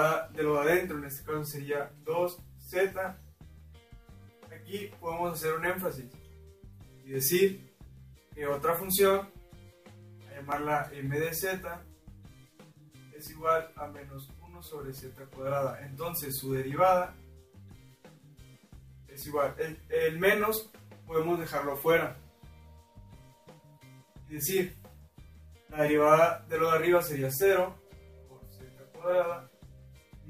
de lo de adentro, en este caso sería 2z. Aquí podemos hacer un énfasis y decir que otra función, a llamarla m de z, es igual a menos 1 sobre z cuadrada. Entonces su derivada es igual, el, menos podemos dejarlo fuera. Es decir, la derivada de lo de arriba sería 0 por z cuadrada